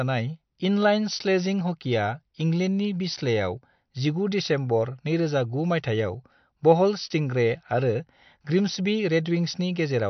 inline स्लेजिं हकीया इंलेन्डनि बिस्लेआव 19 दिसेम्बर 2009 मायथाइयाव बहल स्टिंग्रे आरो ग्रिम्सबी रेडविंग्सनि गेजेराव